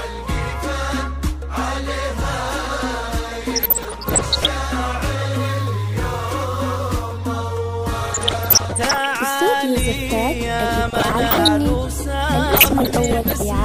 عن الاسم الأول في